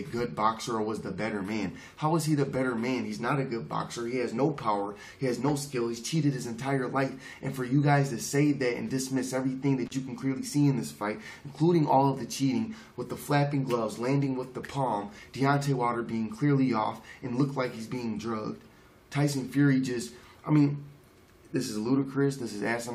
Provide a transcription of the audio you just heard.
good boxer or was the better man. How is he the better man? He's not a good boxer. He has no power. He has no skill. He's cheated his entire life. And for you guys to say that and dismiss everything that you can clearly see in this fight, including all of the cheating with the flapping gloves, landing with the palm, Deontay Wilder being clearly off and looked like he's being drugged. Tyson Fury just I mean, this is ludicrous. This is asinine.